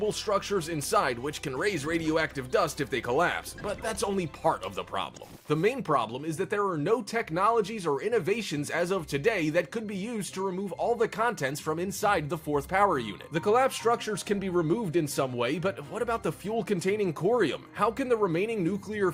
structures inside which can raise radioactive dust if they collapse, but that's only part of the problem. The main problem is that there are are no technologies or innovations as of today that could be used to remove all the contents from inside the fourth power unit. The collapsed structures can be removed in some way, but what about the fuel containing corium? How can the remaining nuclear